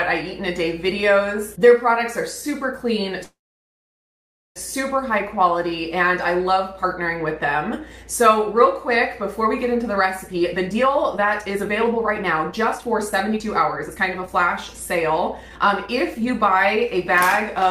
I eat in a day videos. Their products are super clean, super high quality, and I love partnering with them. So real quick, before we get into the recipe, the deal that is available right now just for 72 hours, it's kind of a flash sale. Um, if you buy a bag of